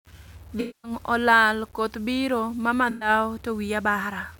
olal, koth biro, mama dhao , to wiya bara